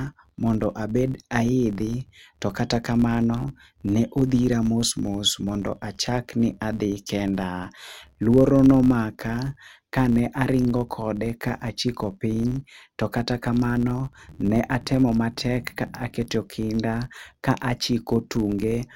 mondo abed aidhi, to kata kamano ne odhira mos mos mondo achak ni adhi kenda. To kata kamano, luoro ne omaka kane aringo kode kane achiko piny, to kata kamano, ne atemo matek ka aketo kinda ka achiko tunge